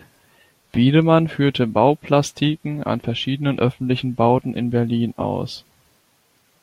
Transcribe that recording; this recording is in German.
Widemann führte Bauplastiken an verschiedenen öffentlichen Bauten in Berlin aus.